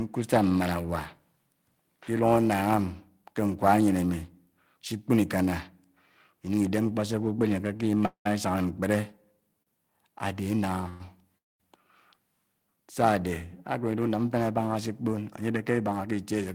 nkud sá mmáná áná kè uòng ánnáng mkè nkw'áyèn ámi sè ukpòn ikánná inuk diàn mkpò sè ágwò ákpènèkèkè imà isángá mkpèrè ádè énáng. Sá ádè ákèmi dè unám mfin ábángá sè ikpòn ányè dè kè ébàngà kè itiè èsèkè